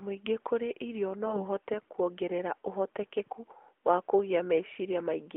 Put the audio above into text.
mwingĩ kũrĩ irio no ũhote kuongerera ũhotekeku wa kũgĩa meciria maingĩ.